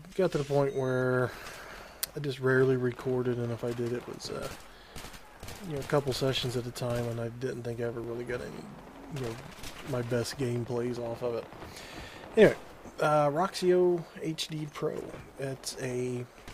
got to the point where I just rarely recorded and if I did it was, uh, you know, a couple sessions at a time and I didn't think I ever really got any, you know, my best gameplays off of it. Anyway, uh, Roxio HD Pro. It's a